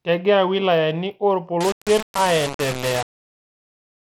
Kegira wilayani oolpolosien aeendelea